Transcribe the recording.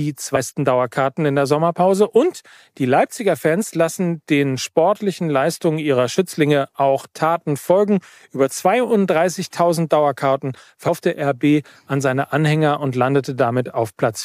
die zweitmeisten Dauerkarten in der Sommerpause und die Leipziger Fans lassen den sportlichen Leistungen ihrer Schützlinge auch Taten folgen. Über 32.000 Dauerkarten verkaufte RB an seine Anhänger und landete damit auf Platz